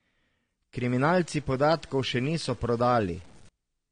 Kriminalci podatkov še niso prodali.